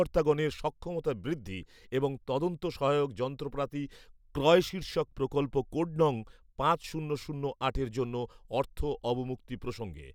কর্মকর্তাগণের সক্ষমতা বৃদ্ধি এবং তদন্ত সহায়ক যন্ত্রপাতি ক্রয় শীর্ষক প্রকল্প কোড নং পাঁচ শূন্য শূন্য আটের জন্য অর্থ অবমুক্তি প্রসঙ্গে